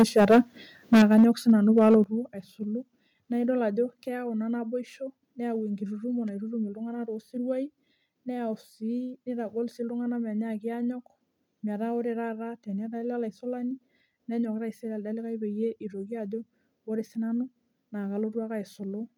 rishata naa kanyok sinanu paalotu aisulu naa idol ajo keyau kuna naboisho neeyau enkitututumo naitutum oltunganak toosiruai neyau sii neitagol sii iltung`anak menyaaki aanyok meeta ore taata teneeku ele olaisulani nenyok taiser elde likai peyiee eitoki ajo oree sinanu naa kaloyu akeaisulu